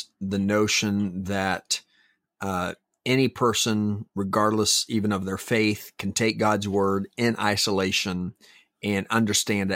the notion that uh, any person, regardless even of their faith, can take God's word in isolation and understand